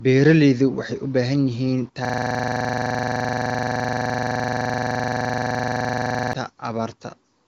Beeraleydu waxay u baahan yihiin abaarta.